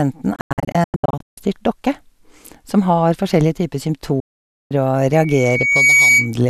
Pasienten er en datastyrt dokke, som har forskjellige typer symptomer og reagerer på behandling